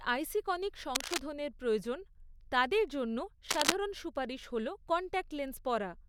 আইসিকনিক সংশোধনের প্রয়োজন তাদের জন্য সাধারণ সুপারিশ হল কন্টাক্ট লেন্স পরা।